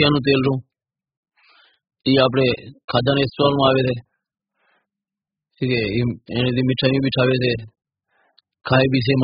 روں تیل، ای آنپڑے کادہا رے استعمال میں آوی زائے، ائیے ماں مٹھائیوں بھی ٹھائویسیں، کھائے